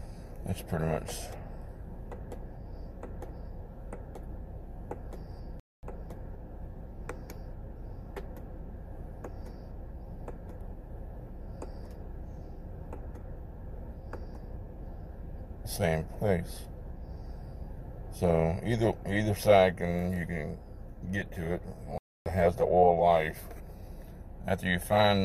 it's pretty much same place. So either either side can you can get to it as as it has the oil life. After you find